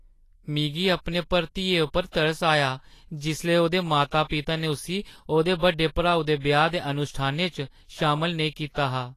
मिगी अपने भतरीए पर तरस आया जिसलै ओह्दे माता-पिता ने उस्सी ओह्दे बड्डे भ्राऊ दे ब्याह् दे अनुश्ठानें च शामल नेईं कीता हा।